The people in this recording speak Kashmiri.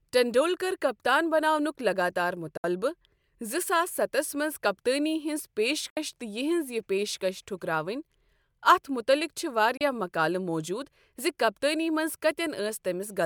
ٹنڈولکر کپتان بناو نٕک لگاتار مُطالبہٕ، زٕ ساس ستھس منٛز کپتٲنی ہنٛز پیشکَش تہٕ یہٕنٛز یہ پیشکش ٹھکراوٕنۍ، اتھ متعلق چھ واریاہ مقالہٕ موٗجوٗد ز کپتٲنی منٛز کتٮ۪ن ٲس تٔمِس